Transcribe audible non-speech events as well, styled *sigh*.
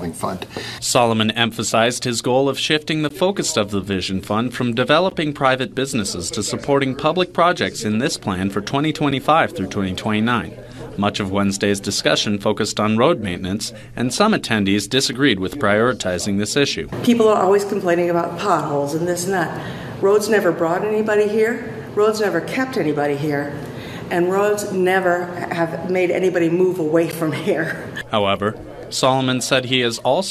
fund. Salamun emphasized his goal of shifting the focus of the Vision Fund from developing private businesses to supporting public projects in this plan for 2025 through 2029. Much of Wednesday's discussion focused on road maintenance, and some attendees disagreed with prioritizing this issue. People are always complaining about potholes and this and that. Roads never brought anybody here, roads never kept anybody here and roads never have made anybody move away from here. *laughs* However, Salamun said he has also